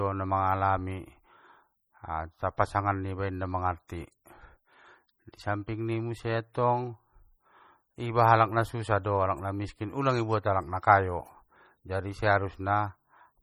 namanggalami, ta pasanggan niba inda mangarti, i sampingni muse attong, iba alak na susah do, alak namiskin ulang i buat alak nakayo. Jadi seharusna,